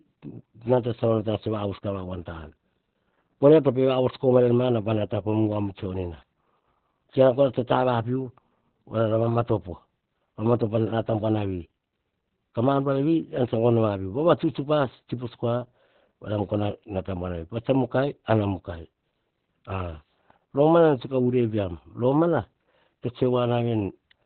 nata tsa onoto na vavuts kama voa ta ar. Po roa to pe vavots koma rair ma, naba. Nata po ubam tsionina. Keara kora tsa ta vapiuvu, varara vamamatopo, vamatopo a nata buanavi ka ma ar buar veri, ean tsa gono va piuvu. Vavatuts upas, tsi put kua, kan tsino gono nata buanavi. Pa tso mukai, ean va mukai. Romana nene tsoe ka vurei pean, romana to tsoe voa navi,